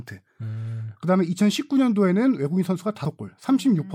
음. 그다음에 2019년도에는 외국인 선수가 5골, 36%,